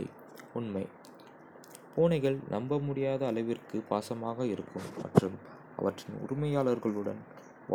உண்மை பூனைகள் நம்பமுடியாத அளவிற்கு பாசமாக இருக்கும் மற்றும் அவற்றின் உரிமையாளர்களுடன்